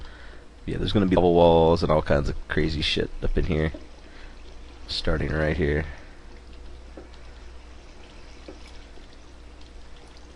yeah, there's going to be lava walls and all kinds of crazy shit up in here. Starting right here.